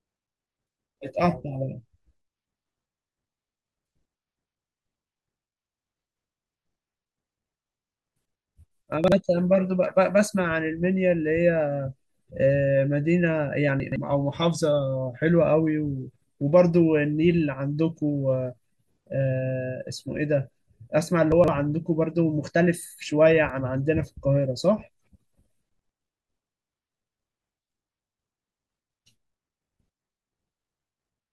اتقطع أنا مثلا برضو ب- ب- بسمع عن المنيا اللي هي آه، مدينة يعني أو محافظة حلوة قوي و- وبرضو النيل عندكم آه اسمه ايه ده اسمع اللي هو عندكم برضو مختلف شوية عن عندنا في القاهرة صح